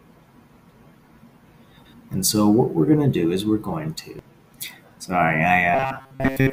And so what we're going to do is we're going to, sorry, I, uh, I fixed